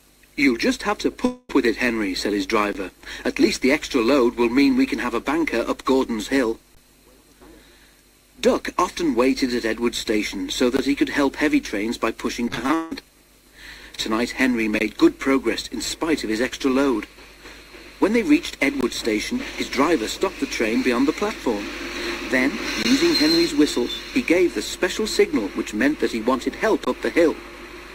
You'll just have to put with it, Henry, said his driver. At least the extra load will mean we can have a banker up Gordon's Hill. Duck often waited at Edward's station so that he could help heavy trains by pushing behind. Tonight Henry made good progress in spite of his extra load. When they reached Edward's station, his driver stopped the train beyond the platform. Then, using Henry's whistle, he gave the special signal which meant that he wanted help up the hill.